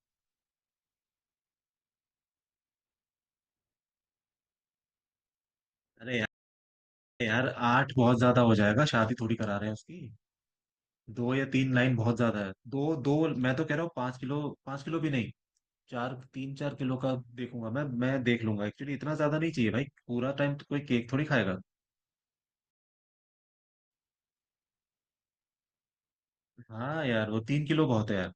अरे यार आठ बहुत ज्यादा हो जाएगा शादी थोड़ी करा रहे हैं उसकी दो या तीन लाइन बहुत ज्यादा है दो दो मैं तो कह रहा हूँ पाँच किलो पाँच किलो भी नहीं चार तीन चार किलो का देखूंगा मैं मैं देख लूंगा एक्चुअली इतना ज्यादा नहीं चाहिए भाई पूरा टाइम तो कोई केक थोड़ी खाएगा हाँ यार वो तीन किलो बहुत है यार